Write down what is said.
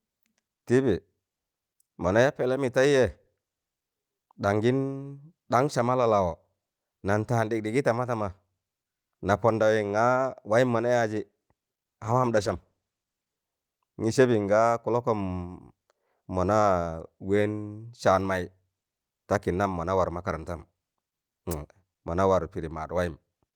tịbị mona ya pẹlẹmị tẹịjẹ ɗanjịn ɗan sama la- lawo nan taan ɗịgɗịgị tamatama na pondawị ngaa waịịm mona yaajị a waam ɗasam ngị sẹbị nga kụlokom mona wẹẹn saan maị ta kị nam mona war makarantam mona war pịdị maad waịm